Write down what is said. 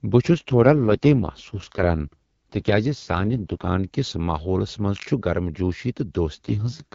بہٕ چھس تھوڑا لو٘تی محسوس کران تکیازِ سانہِ دکان کس ماحولس منٛز چھ گرمجوشی تہٕ دوستی ہنٛز